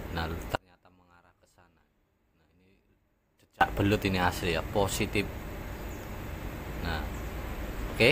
nah jejak belut ini asli ya positif nah oke okay,